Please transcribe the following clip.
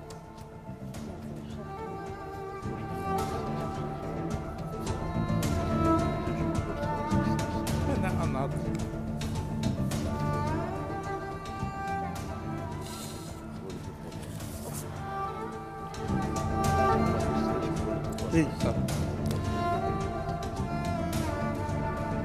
Mənə anadır. değil tabii.